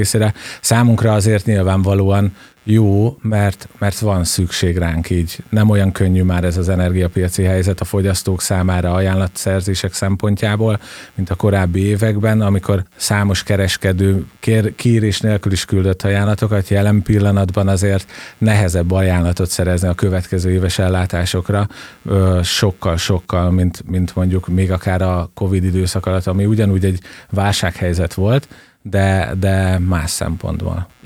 részére, számunkra azért nyilvánvalóan jó, mert, mert van szükség ránk így. Nem olyan könnyű már ez az energiapiaci helyzet a fogyasztók számára ajánlatszerzések szempontjából, mint a korábbi években, amikor számos kereskedő kér, kérés nélkül is küldött ajánlatokat, jelen pillanatban azért nehezebb ajánlatot szerezni a következő éves ellátásokra, sokkal-sokkal, mint, mint mondjuk még akár a Covid időszak alatt, ami ugyanúgy egy válsághelyzet volt, de, de más szempontból.